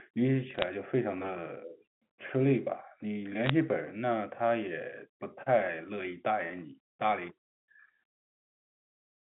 联系起来就非常的吃力吧。你联系本人呢，他也不太乐意搭理你，